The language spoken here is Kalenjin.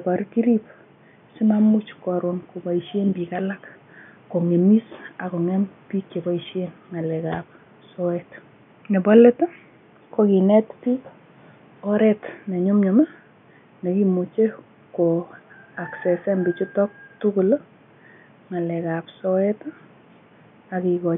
kokirip simamuch koron koboisien piik alak. Kongemis akongem piik cheiboisien ng'alek ab soet. Nebo let kokinet biik oret nenyumnyum nekimuche koasesen pichuton tugul ng'alek ab soet akikochi